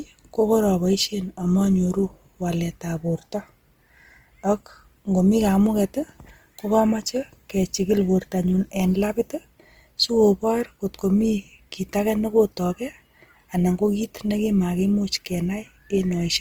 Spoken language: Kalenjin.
kokoroboishen amonyoruu walet ab borto ak inkomii kamuget tii kokomoche kechilik bortonyun en labit tii sikobor kot komii kit agee nekokotoo gee anan ko kit nekimakimuch kenai en kemoushek